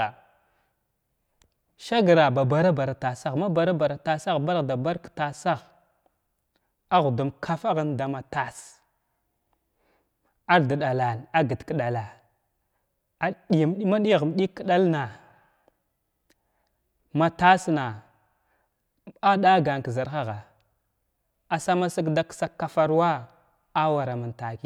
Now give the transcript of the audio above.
sagra ba baru barai, tasa ha ma bara bara tasagka bark da barg ksag a hudum kafahən dama tash ad ɗalan apt k ɗala aɗyəm ma ɗiyghət ɗig ka ɗalna a tsna a ɗagan ka zarhaha asamasəg ɗa ksakafaruwa amana mən ta